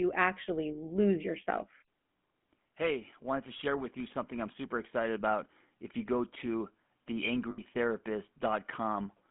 actually lose yourself Hey, wanted to share with you something I'm super excited about. If you go to theangrytherapist.com